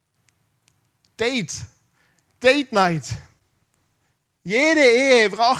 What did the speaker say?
Date, Date Night. Jede Ehe braucht